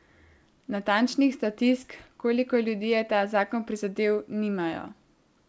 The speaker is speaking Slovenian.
Natančnih statistik, koliko ljudi je ta zakon prizadel, nimajo.